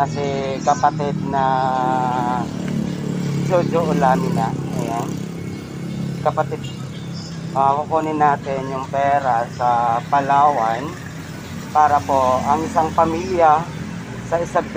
na si kapatid na Jojo Olamina. Ayan. Kapatid Uh, kukunin natin yung pera sa Palawan para po ang isang pamilya sa